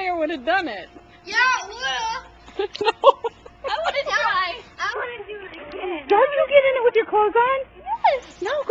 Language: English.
would have done it. Yeah, it would have. no. I would to try. I want to do it again. Don't you get in it with your clothes on? No,